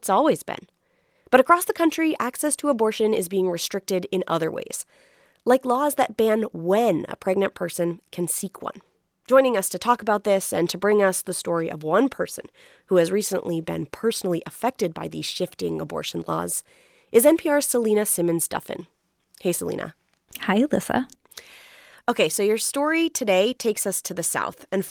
always been. But across the country, access to abortion is being restricted in other ways, like laws that ban when a pregnant person can seek one. Joining us to talk about this and to bring us the story of one person who has recently been personally affected by these shifting abortion laws is NPR's Selena Simmons Duffin. Hey, Selena. Hi, Elissa. Okay, so your story today takes us to the South, and